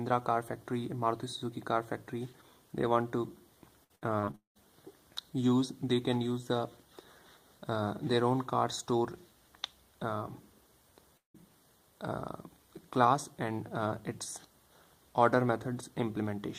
mahindra car factory maruti suzuki car factory they want to uh, use they can use the uh, their own car store uh, uh, class and uh, its order methods implementation